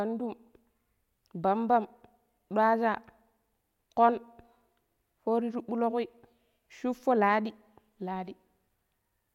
Gwandum, Bambam, ɗwaja, ƙon, foori tuɓulokui shufo laɗi, laɗi.